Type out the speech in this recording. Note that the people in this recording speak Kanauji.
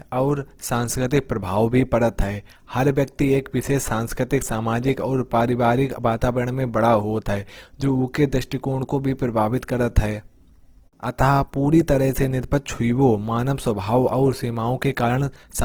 और सांस्कृतिक प्रभाव भी पड़ता है। हर व्यक्ति एक विशेष सांस्कृतिक सामाजिक और पारिवारिक वातावरण में बड़ा होता है। जो उसके दृष्टिकोण को भी प्रभावित करता है। अत पूरी तरह से निर्माण हुई वो मानव स्वभाव और सीमाओं के कारण